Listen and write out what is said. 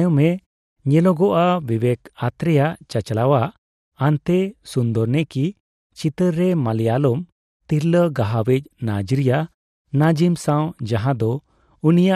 ᱛᱟᱭᱚᱢᱮ ᱧᱮᱞᱚᱜᱚᱠᱼᱟ ᱵᱤᱵᱮᱠ ᱟᱛᱨᱮᱭᱟ ᱪᱟᱪᱟᱞᱟᱣᱟᱜ 'ᱟᱱᱛᱮ ᱥᱩᱱᱫᱚᱨᱱᱤᱠᱤ' ᱪᱤᱛᱟᱹᱨ ᱨᱮ ᱢᱟᱞᱟᱭᱟᱞᱚᱢ ᱛᱤᱨᱞᱟᱹ ᱜᱟᱦᱟᱣᱤᱪ ᱱᱟᱡᱨᱤᱭᱟ ᱱᱟᱡᱤᱢ ᱥᱸᱟᱣ, ᱡᱟᱦᱸᱟ ᱫᱚ ᱩᱱᱤᱭᱟᱜ